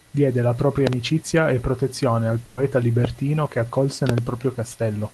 Diede la propria amicizia e protezione al poeta libertino che accolse nel proprio castello.